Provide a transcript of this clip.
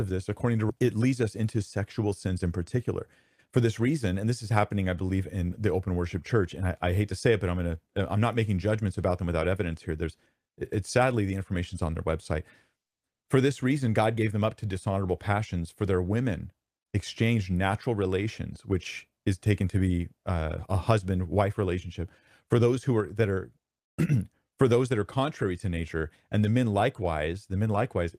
of this, according to it leads us into sexual sins in particular. For this reason, and this is happening, I believe, in the open worship church, and I, I hate to say it, but I'm gonna, I'm not making judgments about them without evidence here. There's, it's sadly the information's on their website. For this reason, God gave them up to dishonorable passions. For their women exchanged natural relations, which is taken to be uh, a husband-wife relationship, for those who are that are for those that are contrary to nature, and the men likewise, the men likewise